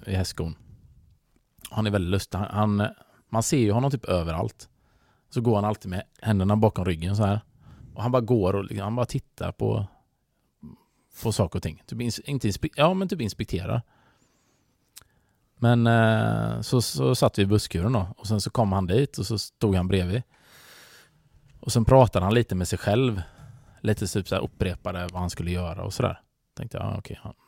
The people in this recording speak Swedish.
i, Hästskon. Han är väldigt lustig. Han, man ser ju honom typ överallt. Så går han alltid med händerna bakom ryggen så här. Och han bara går och liksom, han bara tittar på, på saker och ting. Typ inte inspe, ja, men typ inspekterar. Men eh, så, så satt vi i busskuren då och sen så kom han dit och så stod han bredvid. Och sen pratade han lite med sig själv. Lite typ så här upprepade vad han skulle göra och sådär. Tänkte jag, ah, okej, okay, han,